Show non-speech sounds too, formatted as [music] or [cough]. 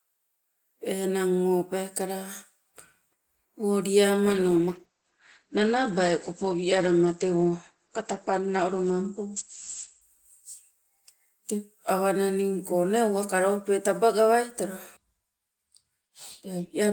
enang o peekala woliamano nanabai okopo wialama tewo kata panna olomampo, tee awananingko o nee [unintelligible] uwaka taba gawaitolo tee